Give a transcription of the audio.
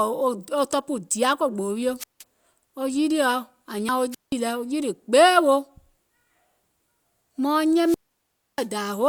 wo yilìɔ ȧŋ nyaaŋ wo lɛ wo yilì gbee wo, mauŋ yɛmɛ̀ dȧȧ hoo